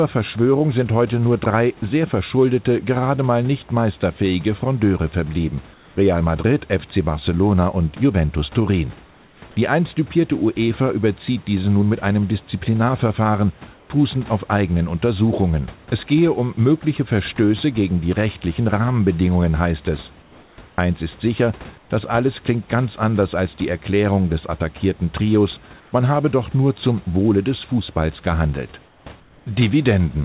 Verschwörung sind heute nur drei sehr verschuldete, gerade mal nicht meisterfähige Frondeure verblieben: Real Madrid, FC Barcelona und Juventus Turin. Die einst dupierte UEFA überzieht diese nun mit einem Disziplinarverfahren, fußend auf eigenen Untersuchungen. Es gehe um mögliche Verstöße gegen die rechtlichen Rahmenbedingungen, heißt es. Eins ist sicher, das alles klingt ganz anders als die Erklärung des attackierten Trios, man habe doch nur zum Wohle des Fußballs gehandelt. Dividenden.